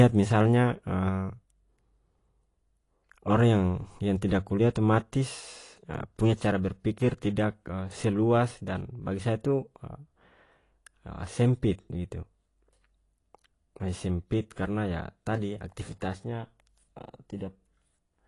misalnya orang yang- yang tidak kuliah otomatis punya cara berpikir tidak seluas dan bagi saya tu sempit bgitu mai sempit karena yah tadi aktifitasnya tidak-